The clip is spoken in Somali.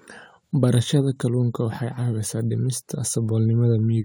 Beerashada kalluunka waxay caawisaa dhimista saboolnimada miyiga.